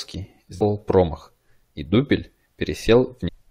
сделал промах, и дупель пересел в